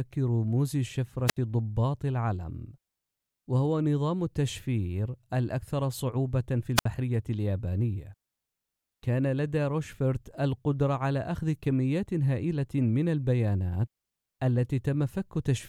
رموز شفرة ضباط العلم وهو نظام التشفير الأكثر صعوبة في البحرية اليابانية كان لدى روشفرت القدرة على أخذ كميات هائلة من البيانات التي تم فك